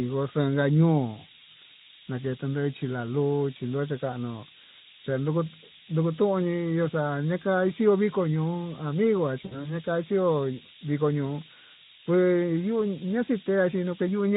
amigo xan nañuu naken tanchen nina'a nuu chilox kanuu, chanduu nutoñii nuu taxia ya'a viko'o ño'o amingo achinika chi'ó viko ñuu pues ñuu yachi tiaxii, nukañuu